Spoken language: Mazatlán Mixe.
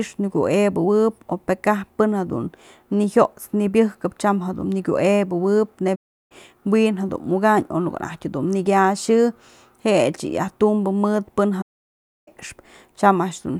i'ixë, nëkuebëwëb o pë kaj pë jedun nëjyot's nëbyëjkëp tyam jedun nyakuebëwëb nebya je'e wi'in jedun mukanyë onë ko'o naj dun nëkyaxë jë a'ax yë yajtumbë mëd pën makumexpë tyam a'ax dun